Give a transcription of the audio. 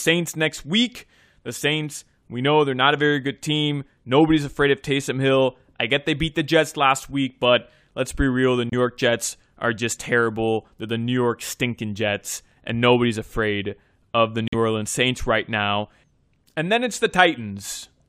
Saints next week. The Saints, we know they're not a very good team. Nobody's afraid of Taysom Hill. I get they beat the Jets last week, but let's be real, the New York Jets are just terrible. They're the New York stinking Jets, and nobody's afraid of the New Orleans Saints right now. And then it's the Titans